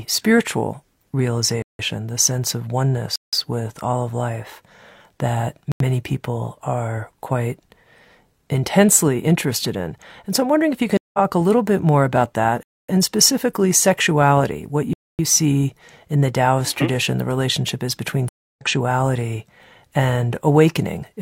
spiritual realization, the sense of oneness with all of life that many people are quite intensely interested in. And so I'm wondering if you can talk a little bit more about that and specifically sexuality, what you see in the Taoist mm-hmm. tradition the relationship is between sexuality and awakening,